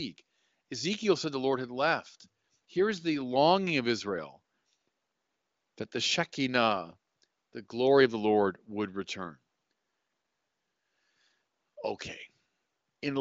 seek. Ezekiel said the Lord had left. Here is the longing of Israel that the Shekinah, the glory of the Lord, would return okay, in